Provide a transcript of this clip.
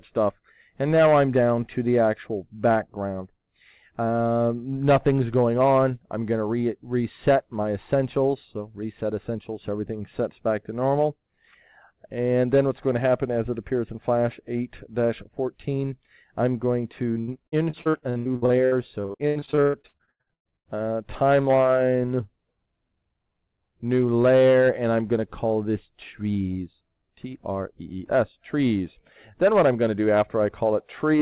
stuff, and now I'm down to the actual background um, nothing's going on. I'm going to re reset my essentials. So reset essentials so everything sets back to normal. And then what's going to happen as it appears in Flash 8-14, I'm going to insert a new layer. So insert, uh, timeline, new layer, and I'm going to call this trees. T-R-E-E-S, trees. Then what I'm going to do after I call it trees